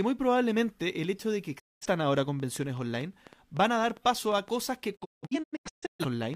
muy probablemente el hecho de que existan ahora convenciones online van a dar paso a cosas que conviene hacerlas online